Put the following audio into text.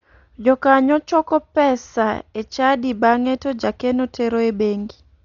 Jokanyo choko pesa e chadi bange to jakeno tero e bengi.